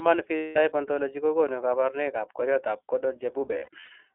Human Phenotype Ontology kokonu kabarunoikab koriotoab Gordon chebube.